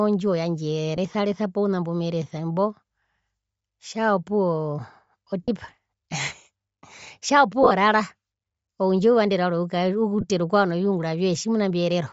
mondjiwo yandje eresaresa pouna mbo mbumerese mbo tjaa opuwo otipa mmmhhh tja opuwo orara oundju eyuva ndo rawe uute rukwao noviungura vywee tjimuna imbi ovyerero.